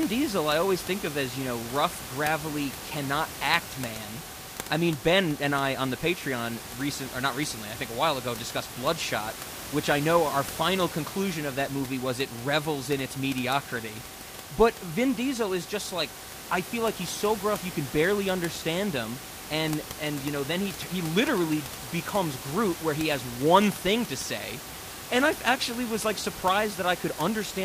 Diesel, I always think of as, you know, rough, gravelly, cannot act man. I mean, Ben and I on the Patreon recent or not recently, I think a while ago, discussed Bloodshot, which I know our final conclusion of that movie was it revels in its mediocrity. But Vin Diesel is just like I feel like he's so gruff you can barely understand him, and and you know then he he literally becomes Groot where he has one thing to say, and I actually was like surprised that I could understand